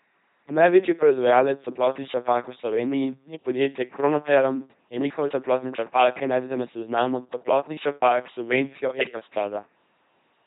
Največji proizvajalec toplotnih črpalk v Sloveniji je podjetje Kronoterm in njihove toplotne črpalke najdete na seznamu toplotnih črpalk s subvencijo Eko sklada.